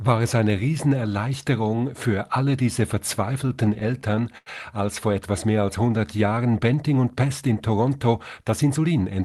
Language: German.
war es eine Riesenerleichterung für alle diese verzweifelten Eltern, als vor etwas mehr als 100 Jahren Benting und Pest in Toronto das Insulin